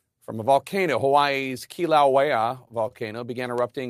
from a volcano. Hawaii's Kilauea volcano began erupting